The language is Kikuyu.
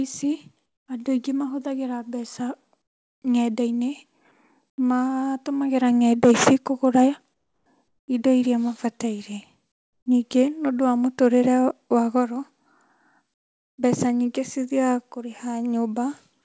ici andũ aingĩ mahũthagira mbeca ngendainĩ matũmagĩra ngenda ici kũgũra indo iria mabataire, ningĩ nĩũndũ wa mũtũrĩre wa goro mbeca nyingĩ cithiaga kũrĩha nyũmba